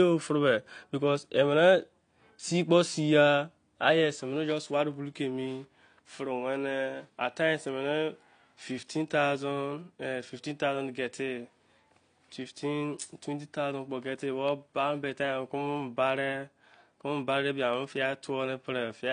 pe-ke ware bulo bo ke-mi frewene 15. 000 geei. 20. 000 kpo geti ba kumo tu bari. even